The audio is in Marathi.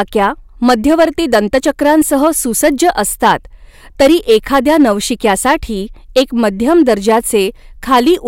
मध्यवर्ती दंतचक्रांसह सुसज्ज असतात, तरी एखाद्या नवशिक्यासाठी एक मध्यम दर्जाचे खाली